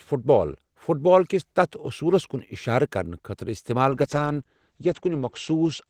'foot بال' football کِس تَتھ اصوٗلس کُن اِشارٕ کَرنہٕ خٲطرٕ اِستعمال گَژھان یتھ کُنہِ مَخصوٗص